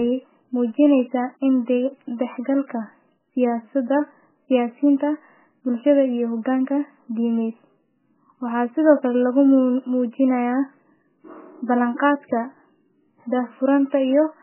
muujinaysa in dhexgalka siyaasada siyaasiinta, bulshada iyo hogaanka dhimeed. Waxaa sidoo kale lagu muujinaya ballanqaadka daafuranta iyo